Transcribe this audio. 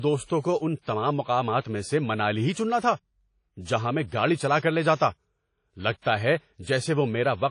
دوستوں کو ان تمام مقامات میں سے منالی ہی چننا تھا جہاں میں گاڑی چلا کر لے جاتا؟ لگتا ہے جیسے وہ میرا وقت